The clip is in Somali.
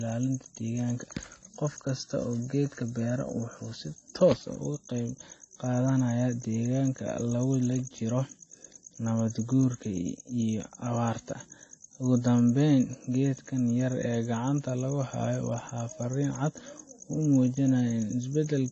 ilaalinta deegaanka. Qof kasta oo geed beera wuxuu si toos ah uga qeyb qaadanayaa dagaalka lagula jiro nabaad guurka iyo abaarta. Ugu dambayn, geedkan yar ee gacanta lagu hayo waa fariin cad oo muujinaysa in isbeddelka